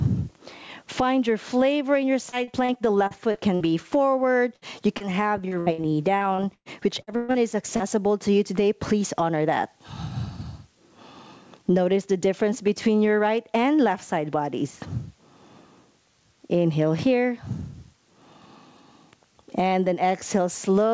Find your flavor in your side plank. The left foot can be forward. You can have your right knee down. Whichever one is accessible to you today, please honor that. Notice the difference between your right and left side bodies. Inhale here. And then exhale, slowly